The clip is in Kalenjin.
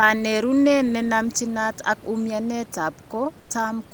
Kanerunet ne namchinat ak umianetab ko tam